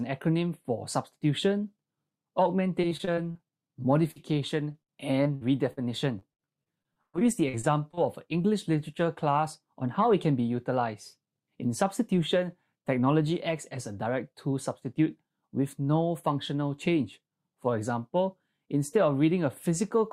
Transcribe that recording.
an acronym for substitution, augmentation, modification, and redefinition. I'll use the example of an English literature class on how it can be utilized. In substitution, technology acts as a direct tool substitute with no functional change. For example, instead of reading a physical